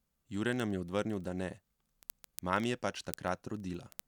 Jure nam je odvrnil, da ne: 'Mami je pač takrat rodila.